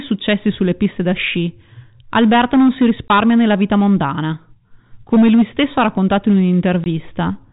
successi sulle piste da sci, Alberto non si risparmia nella vita mondana. Come lui stesso ha raccontato in un'intervista,